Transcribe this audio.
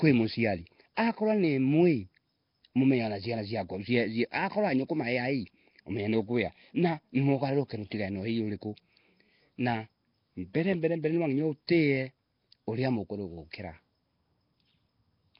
kwi muciari. Akorwani mwirii, mumenye wana ciana cikwa ni akarwa ma aii, umenye ni ukwia, na kurutana na wii uriku Na mbere mbere nwanginya utie uria mukuru kugukira.